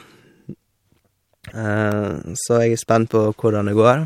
Så jeg er spent på hvordan det går.